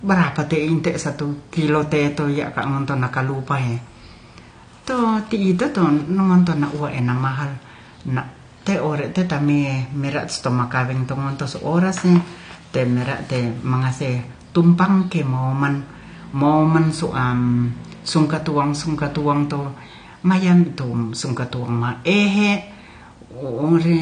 barapa te inte teto ya ngonton nakalupa ye to ti ito to nonton ne wa enang mahal na te ore te tame mera sto makaweng to ngonto so oras i to mera te mangase tumpang ke momen momen so am sungka tuong sungka tuong to mayanto sungka toang mae he ore